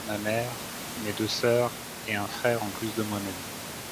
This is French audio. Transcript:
ma mère, mes deux sœurs et un frère en plus de moi-même.